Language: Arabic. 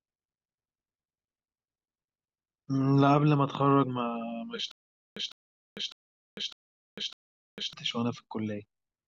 أمم، لا قبل ما اتخرج ما ما اشتغلتش وانا في الكليه